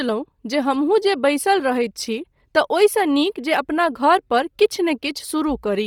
जे हमहूँ जे बैसल रहैत छी तँ ओहिसँ नीक जे अपना घर पर किछु नहि किछु शुरू करी।